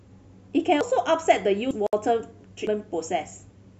it can also upset the used water treatment process